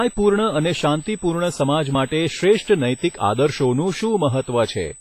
ન્યાયપૂર્ણ અને શાંતિ પૂર્ણ સમાજ માટે શ્રેષ્ઠ નૈતિક આદર્શોનું શું મહત્ત્વ છે?